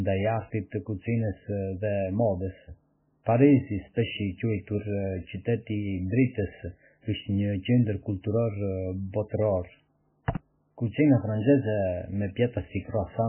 ndaj artit, kuzhinës dhe modës. Parisi, shpesh i quajtur 'qyteti i dritës', është një qendër kulturore botërore. Kuzhina franceze, me pjata si kroasant